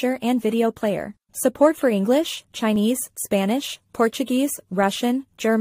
and video player. Support for English, Chinese, Spanish, Portuguese, Russian,